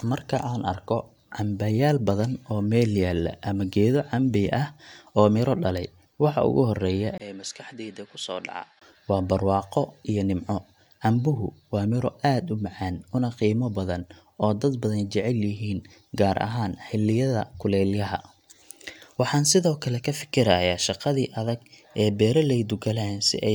Marka aan arko cambayaal badan oo meel yaalla ama geedo cambey ah oo miro dhalay, waxa ugu horreeya ee maskaxdayda ku soo dhaca waa barwaaqo iyo nimco. Cambuhu waa miro aad u macaan, una qiimo badan, oo dad badan jecel yihiin, gaar ahaan xilliyada kulayaha. Waxaan sidoo kale ka fikirayaa shaqadii adag ee beeraleydu galeen si ay